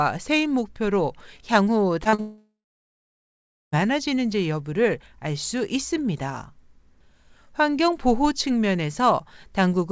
세입 목표로 향후 당국의 많아지는지 여부를 알 수 있습니다. 환경 보호 측면에서 당국은